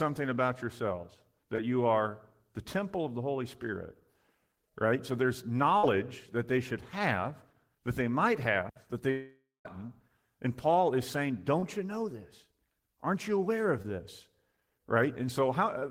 something about yourselves? That you are the temple of the Holy Spirit, right? So there's knowledge that they should have, that they might have, that they've forgotten. And Paul is saying, Don't you know this? Aren't you aware of this? right? And so, how, uh,